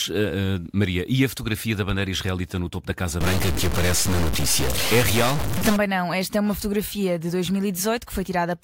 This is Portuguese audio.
uh, Maria, e a fotografia da bandeira israelita no topo da Casa Branca que aparece na notícia? É real? Também não. Esta é uma fotografia de 2018 que foi tirada